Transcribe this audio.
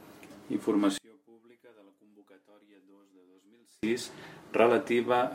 Informació publica de la Convocatòria dos de dos mil sis, relativa